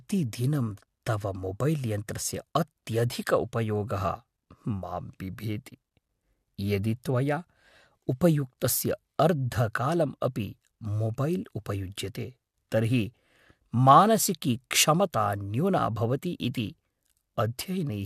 प्रतिदिनं तव मोबैल् यन्त्रस्य अत्यधिकः उपयोगः मां बिभेति, यदि त्वया उपयुक्तस्य अर्धकालम् अपि मोबैल् उपयज्यते, तर्हि मानसिकी क्षमता न्यूना भवति इति अध्ययनैः